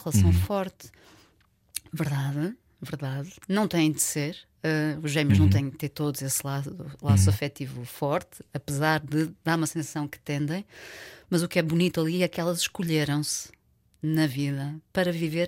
relação uhum. forte. Verdade, verdade. Não têm de ser. Uh, os gêmeos uhum. não têm de ter todos esse laço, laço uhum. afetivo forte, apesar de dar uma sensação que tendem. Mas o que é bonito ali é que elas escolheram-se na vida para viver